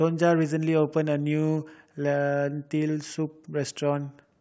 Tonja recently opened a new Lentil Soup restaurant